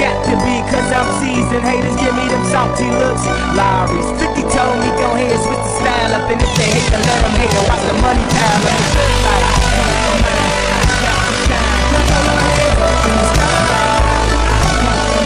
got to be cause I'm seasoned. Haters give me them salty looks. Lawry's 50 told me go ahead, switch the style up. And if they hate, then let them hate. Watch the money pile up.